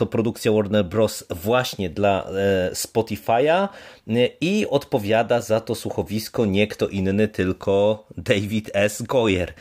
produkcja Warner Bros. właśnie dla Spotify'a i odpowiada za to słuchowisko nie kto inny, tylko David S. Goyer,